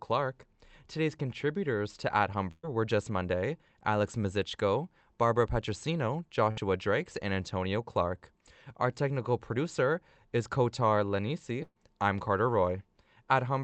Clark. Today's contributors to At Humber were Jess Monday, Alex Mazichko, Barbara Petrosino, Joshua Drakes, and Antonio Clark. Our technical producer is Kotar Lenisi. I'm Carter Roy. At